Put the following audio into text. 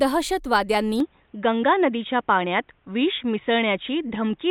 दहशतवाद्यांनी गंगा नदीच्या पाण्यात विष मिसळण्याची धमकी